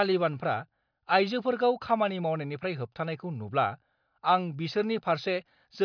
तालिबानफ्रा आयजोफोरखौ खामानि मावनायनिफ्राय होबथायनायखौ नुब्ला, आं बिसोरनि फारसे